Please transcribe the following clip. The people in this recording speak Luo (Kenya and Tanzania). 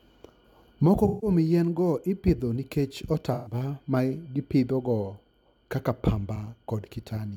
Moko yien-go ipidho nikech otamba ma gipidhogo, kaka pamba kod kitani.